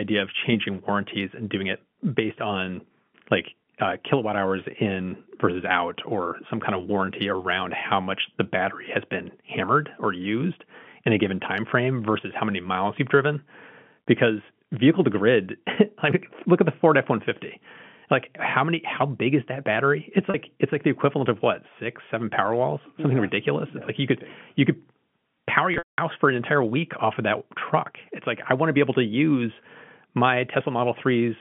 idea of changing warranties and doing it based on like uh, kilowatt hours in versus out, or some kind of warranty around how much the battery has been hammered or used in a given time frame versus how many miles you've driven. Because vehicle to grid, look at the Ford F 150. Like how many? How big is that battery? It's like it's like the equivalent of what six, seven Powerwalls, something yeah. Mm-hmm. ridiculous. It's yeah, like you could big. you could power your house for an entire week off of that truck. It's like I want to be able to use my Tesla Model 3's